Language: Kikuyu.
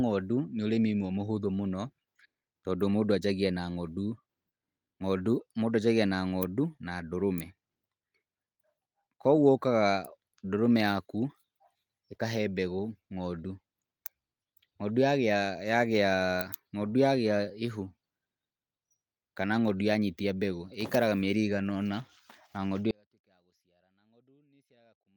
ng'ondu nĩ ũrĩmi ũmwe mũhũthũ mũno tondũ mũndũ anjagia na ng'ondu na ndũrũme. Koguo ũkaga ndũrũme yaku ĩkahe mbegũ ng'ondu. Ng'ondu yagĩa ihu kana ng'ondu yanyitia mbegũ, ĩikaraga mĩeri ĩigana ũna na ng'ondu